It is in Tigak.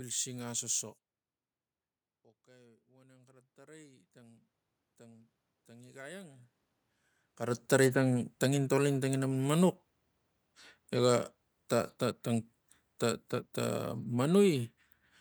singa asoso ok voneng xara tarai tang tang tang igalang xara tarai tang tangintol in tangina manmanux ega ta- ta tangitata ta manu